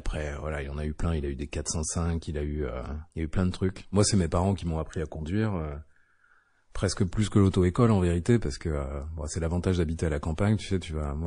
après, voilà, il y en a eu plein. Il a eu des 405, il a eu, il a eu plein de trucs. Moi, c'est mes parents qui m'ont appris à conduire presque plus que l'auto-école en vérité, parce que euh, c'est l'avantage d'habiter à la campagne, tu sais, tu vois, moi